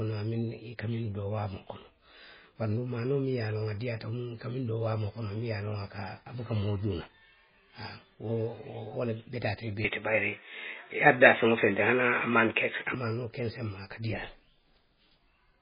kono aniŋ i ka miŋ doo waamoo kono, bari duŋ maanoo miŋ ye a loŋ a diiyaata wo mu nka miŋ doo waamoo kono, miŋ ye a loŋ a ka, a buka moo juuna, haa. Wo, wo. wo le beteyaata i bee ti bayiri. i ye a daa feŋ woo feŋ ti, hani a maani kese. hani a maanoo keseŋ maa, a ka diiyaa le,.